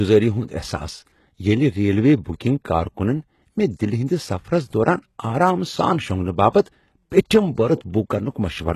گزٲری ہنٛد احساس ییٚلہِ ریلوے بکنگ کارکُنن مےٚ دِلہِ ہنٛدس سفرس دوران آرام سان شونگنہٕ باپتھ پیٚٹِھم بٔرتھ بُک کرنُک مشورٕ